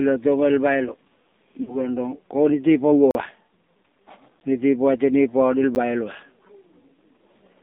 Keliong tong bailo geong rong ko nete pa uoma, nete pai tene pane el baiba.